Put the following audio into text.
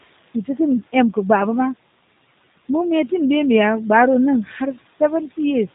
et tukun əm ko’ ba buma mu min tus bi b'i'a reu nun har seventy years